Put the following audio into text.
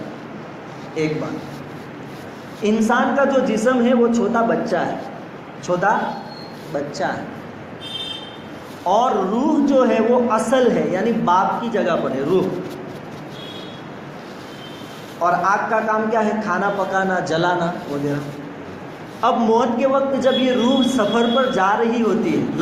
है एक बात इंसान का जो जिसम है वो छोटा बच्चा है छोटा बच्चा है और रूह जो है वो असल है यानी बाप की जगह पर है रूह और आग का काम क्या है खाना पकाना जलाना वगैरह अब मौत के वक्त जब ये रूह सफ़र पर जा रही होती है